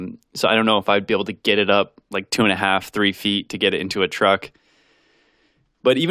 so I don't know if I'd be able to get it up like two and a half, three feet to get it into a truck. But even